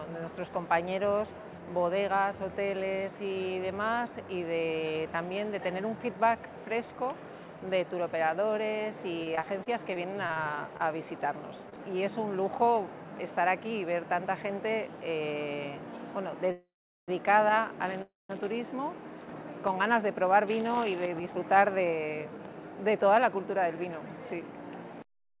nuestros compañeros, bodegas, hoteles y demás, y de, también de tener un feedback fresco de turoperadores y agencias que vienen a, visitarnos. Y es un lujo estar aquí y ver tanta gente eh, dedicada al enoturismo, con ganas de probar vino y de disfrutar de, toda la cultura del vino. Sí.